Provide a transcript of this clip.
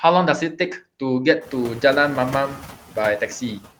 How Long Does IT Take to get to Jalan Mamam By Taxi